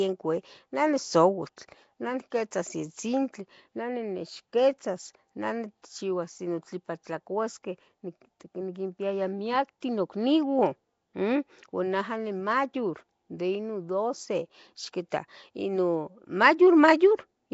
he, neh nisouatl, neh nicquitzas in sintli, neh ninixquitzas, neh nicchiuas tlen patlacuasqueh, niquinpiaaya miaqueh nocniua umm, uan naha nimayor de inon doce, ixquita, inomayor mayor